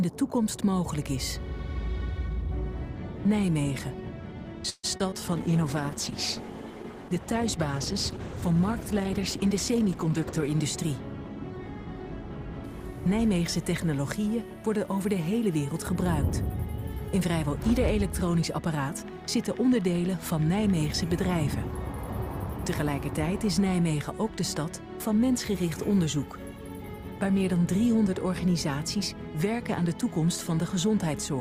de toekomst mogelijk is. Nijmegen, stad van innovaties. De thuisbasis van marktleiders in de semiconductorindustrie. Nijmeegse technologieën worden over de hele wereld gebruikt. In vrijwel ieder elektronisch apparaat zitten onderdelen van Nijmeegse bedrijven. Tegelijkertijd is Nijmegen ook de stad van mensgericht onderzoek. Waar meer dan 300 organisaties werken aan de toekomst van de gezondheidszorg.